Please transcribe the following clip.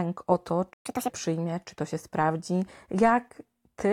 lęk o to, czy to się przyjmie, czy to się sprawdzi, jak ty,